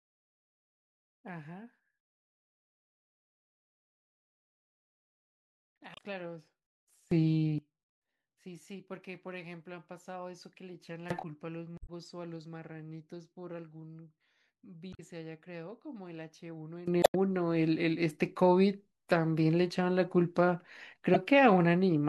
Ajá. Ah, claro, sí. Sí, sí, porque por ejemplo han pasado eso que le echan la culpa a los murciélagos o a los marranitos por algún virus se haya creado, como el h uno n uno, el, el- este COVID, también le echaban la culpa, creo que a un animal,